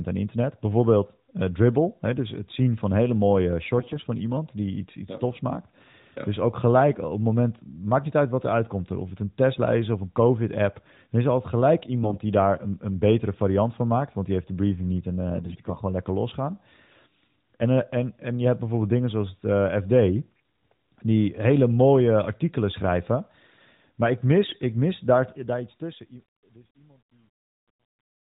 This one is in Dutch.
aan internet. Bijvoorbeeld uh, dribble. Hè, dus het zien van hele mooie shotjes van iemand die iets, iets tofs maakt. Dus ook gelijk op het moment, maakt niet uit wat er uitkomt. Of het een Tesla is of een COVID-app. Er is altijd gelijk iemand die daar een, een, betere variant van maakt. Want die heeft de briefing niet en dus die kan gewoon lekker losgaan. En, eh, en, en je hebt bijvoorbeeld dingen zoals het eh, FD, die hele mooie artikelen schrijven. Maar ik mis, ik mis daar, daar iets tussen. dus iemand die op een journalistiek